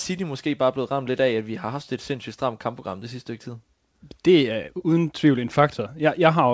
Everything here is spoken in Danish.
City måske bare blevet ramt lidt af, at vi har haft et sindssygt stramt kampprogram det sidste stykke tid. Det er uden tvivl en faktor. Jeg, jeg har